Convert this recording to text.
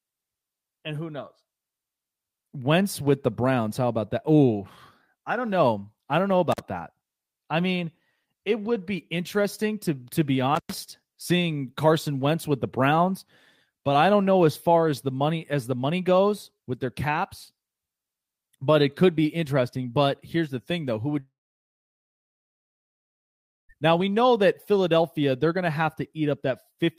And who knows? Wentz with the Browns. How about that? Oh, I don't know. I don't know about that. I mean, it would be interesting to to be honest, seeing Carson Wentz with the Browns, but I don't know as far as the money as the money goes with their caps but it could be interesting. But here's the thing, though: who would Now we know that Philadelphia they're going to have to eat up that